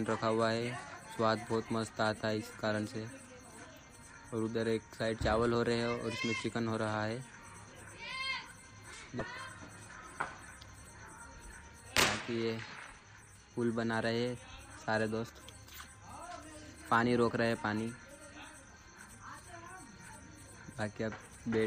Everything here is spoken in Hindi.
रखा हुआ है स्वाद बहुत मस्त आता है इस कारण से और उधर एक साइड चावल हो रहे हैं और इसमें चिकन हो रहा है आप बाकी ये पुल बना रहे हैं सारे दोस्त पानी रोक रहे हैं पानी बाकी अब